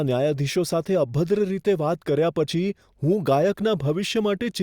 ન્યાયાધીશો સાથે અભદ્ર રીતે વાત કર્યા પછી હું ગાયકના ભવિષ્ય માટે